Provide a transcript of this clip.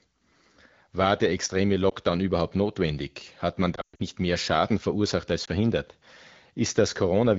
War der extreme Lockdown überhaupt notwendig? Hat man damit nicht mehr Schaden verursacht als verhindert? Ist das Coronavirus